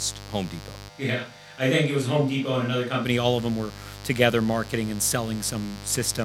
Home Depot. Yeah, I think it was Home Depot and another company. All of them were together marketing and selling some system